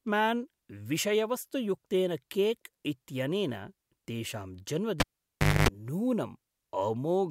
विषयवस्तुयुक्तेन cake इत्यनेन तेषां जन्मदिनं नूनं अमोघं